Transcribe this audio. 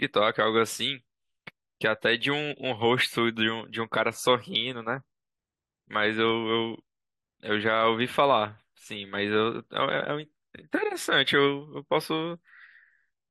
TikTok, algo assim, que é até de um, um rosto de um, de um cara sorrindo, né? Mas eu, eu, eu já ouvi falar, sim, mas eu, é, é é interessante, eu, eu posso